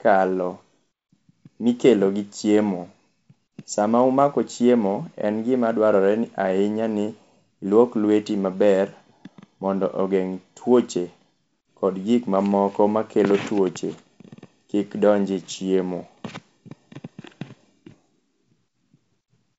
mikalo mikelo gi chiemo. Sama umako chiemo, en gima dwarore ni ahinya ni iluok lweti maber mondo ogeng' tuoche kod gik mamoko makelo tuoche kik donje chiemo.